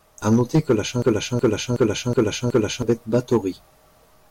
À noter que la chanson Elisabeth Bathory.